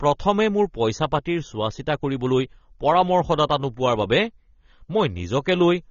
প্ৰথমে মোৰ পইচা-পাতিৰ চোৱাচিতা কৰিবলৈ পৰামৰ্শদাতা নোপোৱাৰ বাবে মই নিজকে লৈ